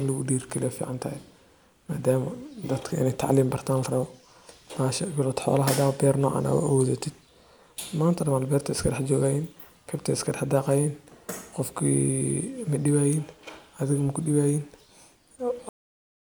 lagu dherigaliyo wayficantahay madama dadka inay taclin bartan larabo xolaha hadaba ber nocan a uabuurtid maanta o dan berta ay iska daxjogayan berta iska daxdaqayan qofki madibayan